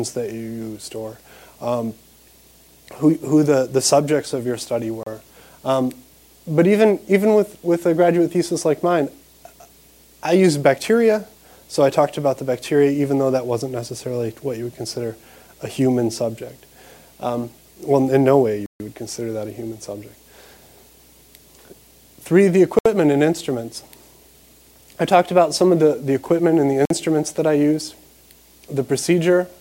that you used or um, who, who the, the subjects of your study were. Um, but even, even with, with a graduate thesis like mine, I used bacteria, so I talked about the bacteria even though that wasn't necessarily what you would consider a human subject. Um, well, in no way you would consider that a human subject. Three, the equipment and instruments. I talked about some of the, the equipment and the instruments that I use, the procedure.